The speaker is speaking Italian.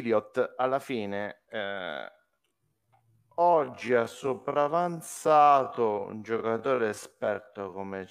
Iliot alla fine eh, oggi ha sopravanzato un giocatore esperto come